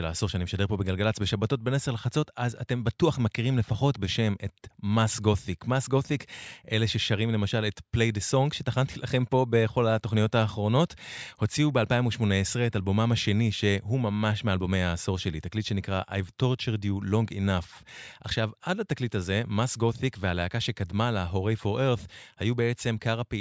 העשור שאני משדר פה בגלגלצ בשבתות בין עשר לחצות, אז אתם בטוח מכירים לפחות בשם את מס גותיק. מס גותיק, אלה ששרים למשל את פליי דה סונג, שטחנתי לכם פה בכל התוכניות האחרונות, הוציאו ב-2018 את אלבומם השני, שהוא ממש מאלבומי העשור שלי, תקליט שנקרא I've tortured you long enough. עכשיו, עד לתקליט הזה, מס גותיק והלהקה שקדמה לה, הורי פור ארת, היו בעצם עיקר